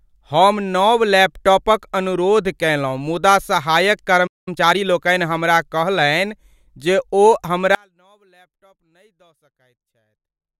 हम नव लैपटॉपक अनुरोध कयलहुँ मुदा सहायक कर्मचारी लोकनि हमरा कहलनि जे ओ हमरा नव लैपटाप नहि दऽ सकैत छथि।